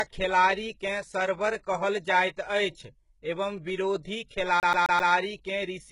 खेलाड़ीकेँ सर्वर कहल जाइत अछि एवं विरोधी खेलाड़ीकेँ